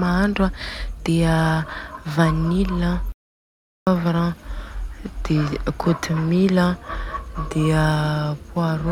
mahandro an de a vanille an poivre an de kôtimila an de a pôaro